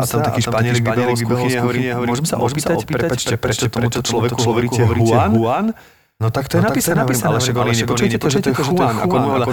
sa a tam taký španielik vybehol z kuchyne a hovorím, môžem sa opýtať, prepačte, prečo tomuto človeku hovoríte Juan? No tak to je napísané, hovorím, ale však oni nepočujete to, že to je Juan, ako on